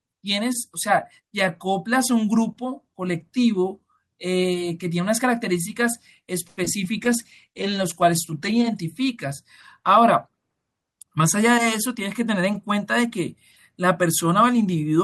tienes, o sea, te acoplas a un grupo colectivo eh, que tiene unas características específicas en los cuales tú te identificas. Ahora, Más allá de eso, tienes que tener en cuenta de que la persona o el individuo